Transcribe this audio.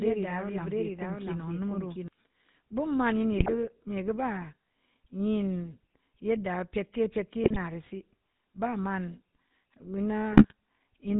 yedda ye buri rii ra lanke’ kum kii num nureu buma ne’ nii gə me’ gə ba yin yedda pe'a'te pete nareu si ba man gə na lnu